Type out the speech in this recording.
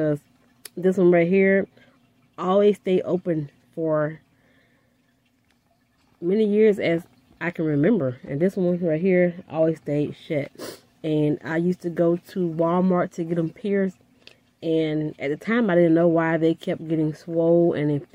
this one right here always stay open for many years as I can remember. And this one right here always stayed shut. And I used to go to Walmart to get them pierced. And at the time, I didn't know why they kept getting swole and